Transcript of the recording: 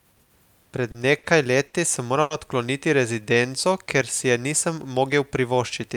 Pred nekaj leti sem moral odkloniti rezidenco, ker si je nisem mogel privoščiti.